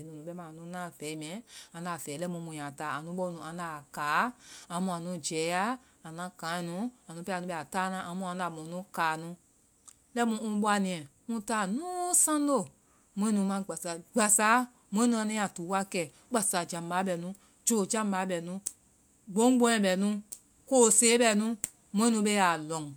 nunu bɛma anu na vɛi mɛ anda fɛ lɛimu mu ya ta. Anu bɔ nu anda kaa, amu anu jɛya anua kaŋɛ nu. Anu taa anu bɛ a taa na. Amu anda mɔnu kaa nu. Taŋi <english-time> mu ŋ bɔa niiɛ ŋ ttaa nu sinoe. Mɔɛ nu ma gbasa-gbasaa, mɔɛ nu ya tuu wa kɛ. Gbasajamba bɛ nu, jojamba bɛ nu, gboŋgboŋɛ bɛ nu. Kose bɛ nu. mɔɛ nu be a lɔŋ.